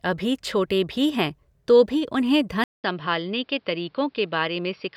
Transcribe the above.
अभी छोटे भी हैं तो भी उन्हें धन सँभालने के तरीकों के बारे में